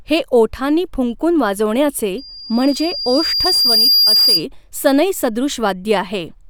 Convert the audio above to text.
हे ओठांनी फुंकून वाजवण्याचे म्हणजे ओष्ठस्वनित असे सनईसदृश वाद्य आहे.